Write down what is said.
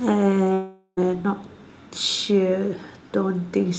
uh not sure don't think